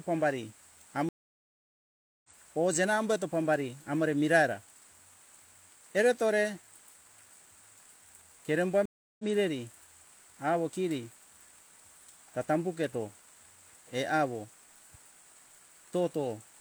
pambare amori oje namba eto pambari amore miraira ere tore kerembo mireri awo kiri atambu keto eawo toto